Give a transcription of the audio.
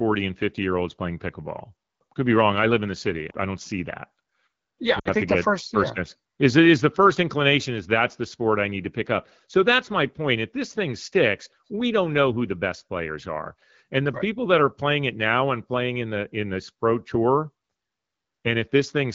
40 and 50 year olds playing pickleball. Could be wrong. I live in the city. I don't see that. Yeah, I think the first, first yeah. Is is the first inclination is that's the sport I need to pick up. So that's my point. If this thing sticks, we don't know who the best players are. And the right. people that are playing it now and playing in the in this pro tour, and if this thing